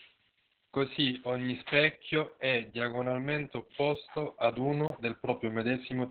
Così ogni specchio è diagonalmente opposto ad uno del proprio medesimo